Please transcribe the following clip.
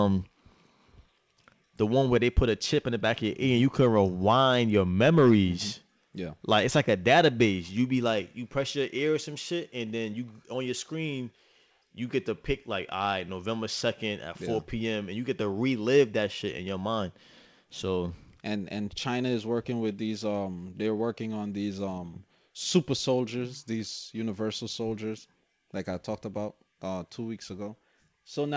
um the one where they put a chip in the back of your ear and you can rewind your memories. Mm-hmm. Yeah. Like it's like a database. You be like, you press your ear or some shit, and then you on your screen, you get to pick like, I November 2nd at 4 yeah. p.m. and you get to relive that shit in your mind. So and and China is working with these um they're working on these um super soldiers, these universal soldiers, like I talked about uh two weeks ago. So